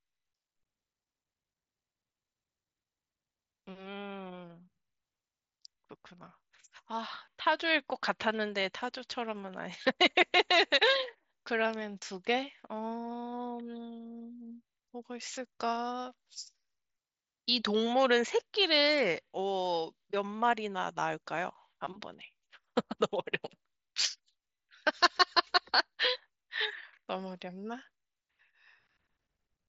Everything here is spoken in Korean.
음, 그렇구나. 아, 타조일 것 같았는데 타조처럼은 아니. 그러면 두 개? 어, 음, 뭐가 있을까? 이 동물은 새끼를 어, 몇 마리나 낳을까요? 한 번에. 너무 어려워. 너무 어렵나?